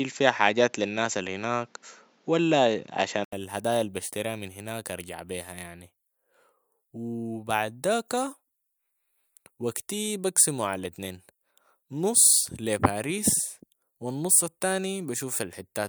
فيها حاجات للناس هناك ولا عشان الهدايا البشتريها من هناك أرجع بيها يعني، بعداك وقتي بقسمه على اتنين، نص لباريس و النص التاني بشوف الحتات